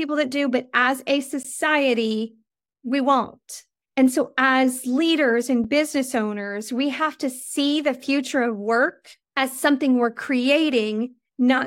people that do, but as a society, we won't. And so, as leaders and business owners, we have to see the future of work as something we're creating, not